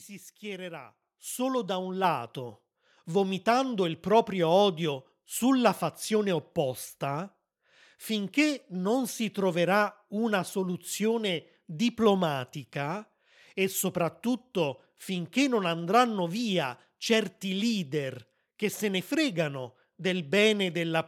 si schiererà solo da un lato, vomitando il proprio odio sulla fazione opposta, finché non si troverà una soluzione diplomatica e soprattutto finché non andranno via certi leader che se ne fregano del bene della